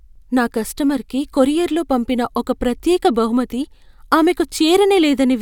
నా కస్టమర్కి కొరియర్లో పంపిన ఒక ప్రత్యేక బహుమతి ఆమెకు చేరనేలేదని